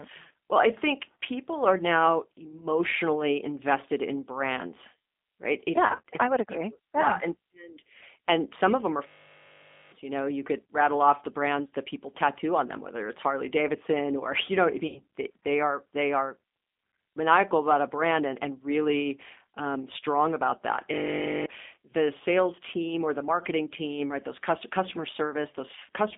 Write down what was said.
well, I think people are now emotionally invested in brands right? It, yeah, it, it, I would agree. Yeah. yeah. And, and and some of them are brands. You know, you could rattle off the brands that people tattoo on them, whether it's Harley Davidson or you know, I mean, they, they are they are maniacal about a brand and and really um, strong about that. And the sales team or the marketing team, right? Those customer customer service, those f- customer